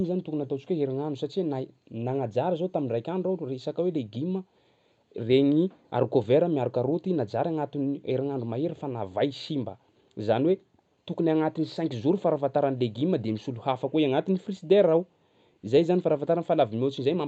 igny zany tokony ataontsika hoe herignandro satsia nahi- nagnajary zao tam'ndraiky andro aho resaka hoe legima regny haricots verts miaro karaoty najary agnatin'ny herignandro mahery fa navay simba, izany hoe tokony agnatin'ny cinq jours farafahataran'ny legima de nisolo hafa koa i agnatin'ny frizedera ao, zay zany farafahatarany fa laha vao mihoatsy an'zay